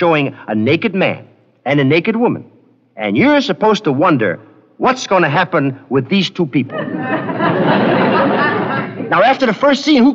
showing a naked man and a naked woman. And you're supposed to wonder what's going to happen with these two people. Now, after the first scene, who